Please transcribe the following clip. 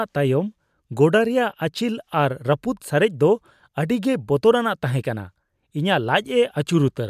ᱛᱟᱭᱚᱢ ᱜᱚᱰᱟ ᱨᱮᱭᱟᱜ ᱟᱸᱪᱤᱞ ᱟᱨ ᱨᱟᱹᱯᱩᱫ ᱥᱟᱨᱮᱡ ᱫᱚ ᱟᱹᱰᱤᱜᱮ ᱵᱚᱛᱚᱨᱟᱱᱟᱜ ᱛᱟᱦᱮᱸ ᱠᱟᱱᱟ, ᱤᱧᱟᱹᱜ ᱞᱟᱪᱽ ᱮ ᱟᱹᱪᱩᱨ ᱩᱛᱟᱹᱨᱟ